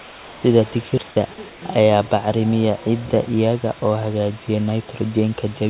sida digirta, ayaa bacrimiya ciidda iyaga oo hagaajiya nitrogen ka